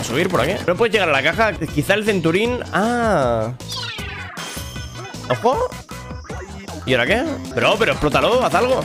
a subir por aquí. No puedes llegar a la caja. Quizá el centurín... Ah. Ojo. ¿Y ahora qué? Pero, pero explótalo. Haz algo.